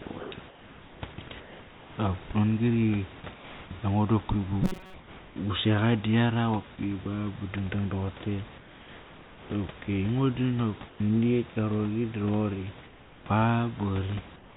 ba roqote. Ron-gri aingo do gu seqa da yarak ba, ba dangdang doqote Nguna ekt go roqi da roqori ba,